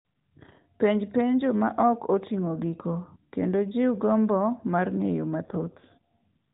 Penj penjo ma ok oting’o giko, kendo jiw gombo mar ng’eyo mathoth,